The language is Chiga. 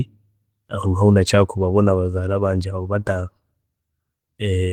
aho niho ndakira kubabona abo bazaara bangye abo bataano,